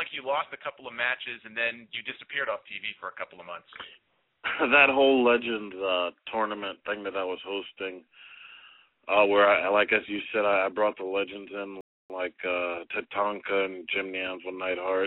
like you lost a couple of matches and then you disappeared off TV for a couple of months. that whole legend uh, tournament thing that I was hosting, uh, where I, like as you said, I, brought the legends in like uh, Ted and Jim Nance with Neidhart,